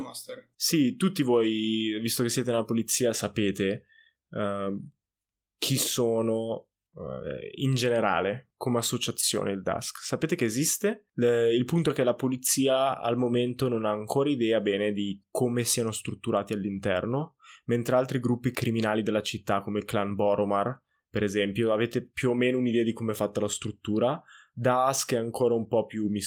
Master. Sì, tutti voi, visto che siete nella polizia, sapete uh, chi sono uh, in generale come associazione il DASC. Sapete che esiste, Le, il punto è che la polizia al momento non ha ancora idea bene di come siano strutturati all'interno, mentre altri gruppi criminali della città come il clan Boromar, per esempio, avete più o meno un'idea di come è fatta la struttura, DASC è ancora un po' più